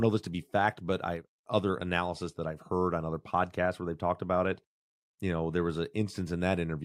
know this to be fact, but I other analysis that I've heard on other podcasts where they've talked about it. You know, there was an instance in that interview